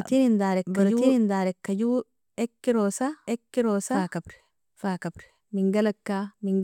borotinin darek jo ekirosa fa kabr,